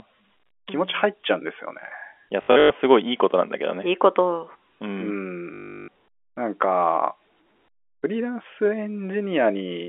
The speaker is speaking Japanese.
気持ち入っちゃうんですよね。いや、それはすごいいいことなんだけどね。いいこと。うん。うなんか、フリーランスエンジニアに、